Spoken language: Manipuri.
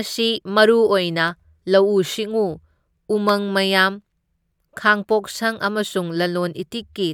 ꯑꯁꯤ ꯃꯔꯨ ꯑꯣꯏꯅ ꯂꯧꯎ ꯁꯤꯡꯎ, ꯎꯃꯪ ꯃꯌꯥꯝ, ꯈꯥꯡꯄꯣꯛꯁꯪ ꯑꯃꯁꯨꯡ ꯂꯂꯣꯟ ꯏꯇꯤꯛꯀꯤ